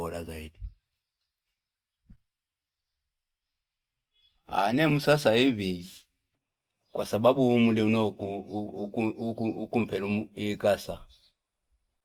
bora zaidi aa nemwi sasa ivi kwasababu umri auno ukumpela ikasa